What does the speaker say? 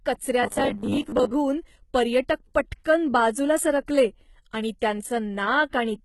कचऱ्याचा ढीग बघून पर्यटक पटकन बाजूला सरकले आणि त्यांचं नाक आणि